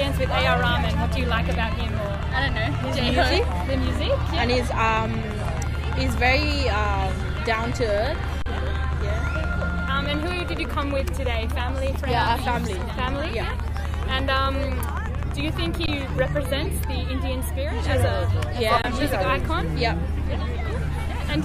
with A.R. Rahman? What do you like about him? Or I don't know. His music. The music. Yeah. And he's um he's very um, down to earth. Yeah. yeah. Um, and who did you come with today? Family, friends? Yeah, family. Family? yeah. And um, do you think he represents the Indian spirit as a yeah, music icon? Yep. Yeah. And